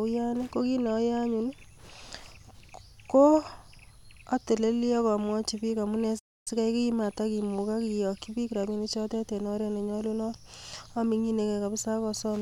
uyaan i.Ko kit neoyoe anyun I,ko atelelii ak amwochii bik amine sikaikmatakomugaak kiyookyii bik rabinichotet, en oret nenyolunot, Aminginegei kabisa ak asom